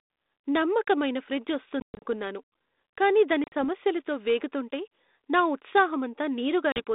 నమ్మకమైన ఫ్రిజ్ వస్తుందనుకున్నాను, కానీ దాని సమస్యలతో వేగుతుంటే నా ఉత్సాహమంతా నీరుగారిపోతోంది.